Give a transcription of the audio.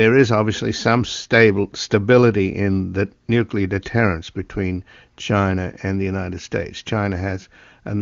there is obviously some stable stability in the nuclear deterrence between China and the United States. China has